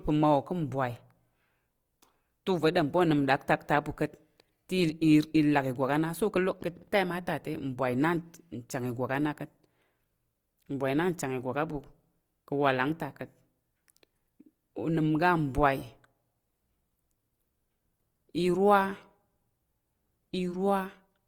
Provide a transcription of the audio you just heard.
pa̱ mmawo ka̱ mbwai te uza̱ ɗom pa̱ na onəm nɗaktak ta á ɓu ka̱t te ilak ìgwak a na. "So" ká̱ time" a ta te mbwai na nchang ìgwak a ɓu ka̱ awalang a ta ka̱t. Unəm ga mbwai irwa, irwa,